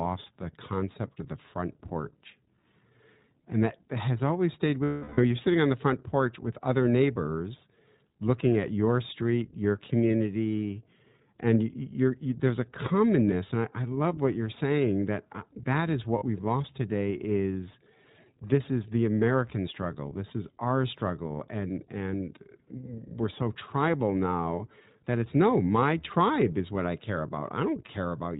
lost the concept of the front porch. And that, has always stayed with know, you're sitting on the front porch with other neighbors looking at your street, your community, and you, you, there's a commonness. And I, I, love what you're saying that uh, that is what we've lost today is – this is the American struggle. This is our struggle, and and we're so tribal now that it's no. My tribe is what I care about. I don't care about